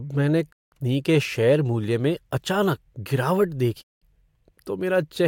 मैंने कंपनी के शेयर मूल्य में अचानक गिरावट देखी तो मेरा चेहरा